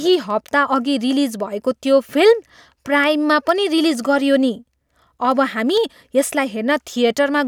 केही हप्ताअघि रिलिज भएको त्यो फिल्म प्राइममा पनि रिलिज गरियो नि! अब हामी यसलाई हेर्न थिएटरमा